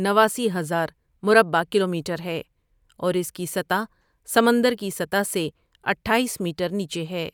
نواسی ہزار مربع کلومیٹر ہے اور اس کی سطح سمندر کی سطح سے اٹھایس میٹر نیچے ہے ۔